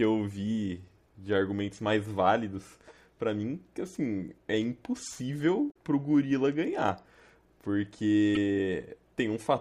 eu vi de argumentos mais válidos, pra mim, que assim, é impossível pro gorila ganhar. Porque tem um